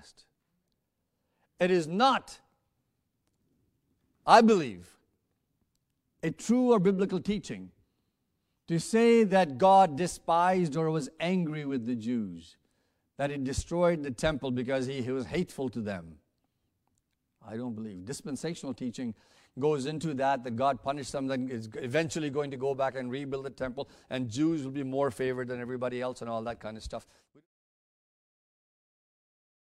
It is not, I believe, a true or biblical teaching to say that God despised or was angry with the Jews, that he destroyed the temple because he, he was hateful to them. I don't believe. Dispensational teaching goes into that, that God punished them, then is eventually going to go back and rebuild the temple, and Jews will be more favored than everybody else and all that kind of stuff. We don't need to go there. Nor do we have any reason to hate the